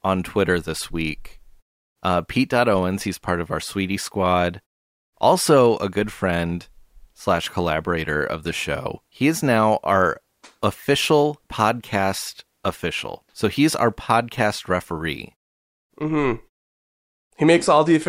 on Twitter this week. Uh, Pete Owens, he's part of our Sweetie Squad, also a good friend slash collaborator of the show. He is now our official podcast official. So he's our podcast referee. Mm-hmm he makes all the